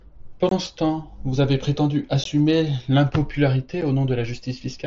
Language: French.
Pendant ce temps, vous avez prétendu assumer l’impopularité au nom de la justice fiscale.